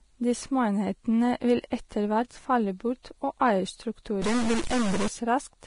De småenhetene vil etter hvert falle bort og eierstrukturen vil endres raskt.